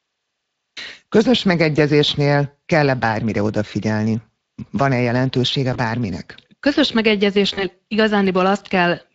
Közös megegyezésnél kell-e bármire odafigyelni? Van-e jelentősége bárminek? Közös megegyezésnél igazániból azt kell